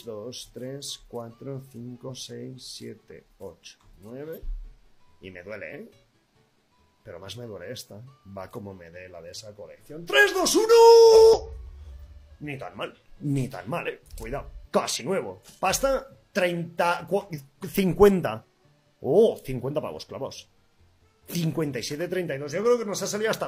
2, 3, 4, 5, 6, 7, 8, 9. Y me duele, ¿eh? Pero más me duele esta. Va como me dé la de esa colección. ¡3, 2, 1! Ni tan mal, ni tan mal, ¿eh? Cuidado. Casi nuevo. Pasta 30, 50. Oh, 50 pavos clavos. 57.32. Yo creo que nos ha salido hasta